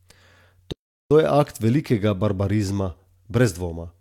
To je akt velikega barbarizma, brez dvoma.